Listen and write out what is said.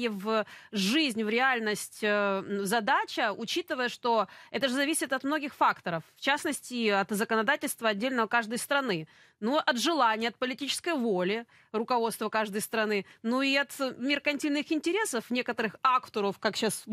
в жизнь, в реальность э, задача, учитывая, что это же зависит от многих факторов, в частности, от законодательства отдельного каждой страны, ну, от желания, от политической воли руководства каждой страны, ну и от меркантильных интересов некоторых акторов, как сейчас